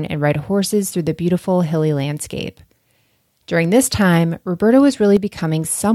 and ride horses through the beautiful hilly landscape. During this time, Roberto was really becoming someone